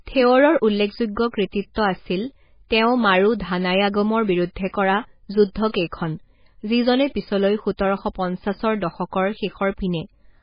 থেৱৰৰ উল্লেখযোগ্য কৃতিত্ব আছিল তেওঁ মাৰুধানায়াগমৰ বিৰুদ্ধে কৰা যুদ্ধকেইখন, যিজনে পিছলৈ সোতৰ শ পঞ্চাছৰ দশকৰ শেষৰ পিনে